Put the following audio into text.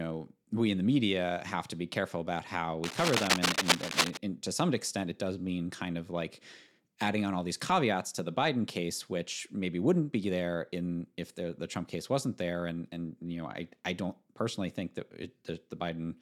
know we in the media have to be careful about how we cover them and, and, and to some extent it does mean kind of like adding on all these caveats to the Biden case, which maybe wouldn't be there in if the, the Trump case wasn't there. And and you know, I I don't personally think that it, the, the, Biden